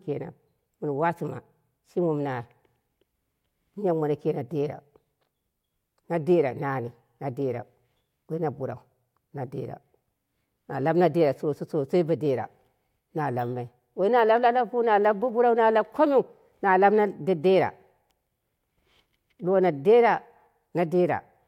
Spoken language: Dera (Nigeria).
shikanang mɨn washima shini wom na shimi mon kenang dera na dera nani na dera woi na burau na dera, na lar na dera sosososai bo dera na lalmai, woi na lab na larpuu na lal na burau woi na lab komin na lab dedera duwowo na dera na dera